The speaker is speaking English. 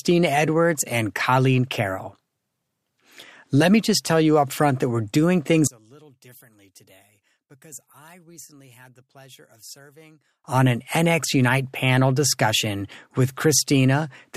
Christina Edwards and Colleen Carroll. Let me just tell you up front that we're doing things a little differently today because I recently had the pleasure of serving on an NXUnite panel discussion with Christina